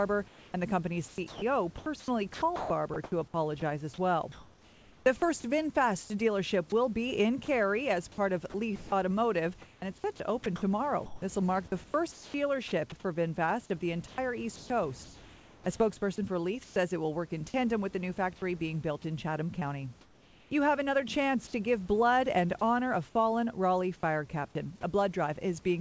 Barber, and the company's CEO personally called Barber to apologize as well. The first VinFast dealership will be in Cary as part of Leith Automotive, and it's set to open tomorrow. This will mark the first dealership for VinFast of the entire East Coast. A spokesperson for Leith says it will work in tandem with the new factory being built in Chatham County. You have another chance to give blood and honor a fallen Raleigh fire captain. A blood drive is being